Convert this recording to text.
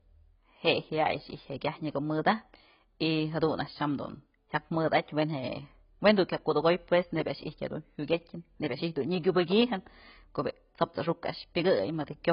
je'e jyay a'ax i'ijtyë jekyajtyë nyëkë mëdajpyë y jadun a'ax tyam dun jyak mëdatyë we'en je'e kya kudukoy pues nëbyë a'ax dun i'ijtyë jukyatyën neyb a'ax i'ijtyë jedun nyakubëkyëjën ko'o bi'i t'saps axu'uk a'ax pyëkëy mëdë je'e